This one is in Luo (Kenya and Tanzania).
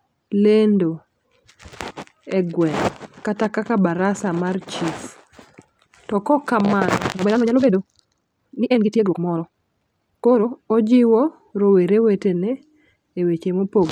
lendo e gweng' kata kaka barasa mar chif. To kok kamano rawera no nyalo bedo ni en gi tiegruok moro koro ojiwo rowere wetene e weche mopogre